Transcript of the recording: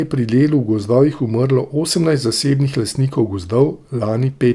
je pri delu v gozdovih umrlo osemnajst zasebnih lastnikov gozdov, lani